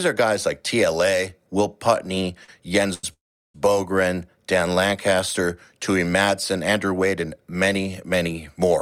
are guys like TLA, Will Putney, Jens Bogren, Dan Lancaster, Tue Madsen, Andrew Wade, and many, many more.